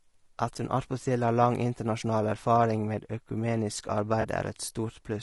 At hun attpåtil har lang internasjonal erfaring med økumenisk arbeid er et stort pluss.